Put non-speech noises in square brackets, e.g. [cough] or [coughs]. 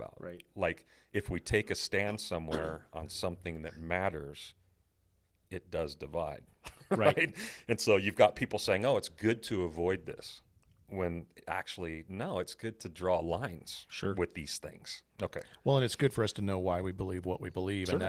about, right? Like if we take a stand somewhere [coughs] on something that matters, it does divide, [laughs] right? right? And so you've got people saying, "Oh, it's good to avoid this." when actually no it's good to draw lines sure. with these things okay well and it's good for us to know why we believe what we believe sure. and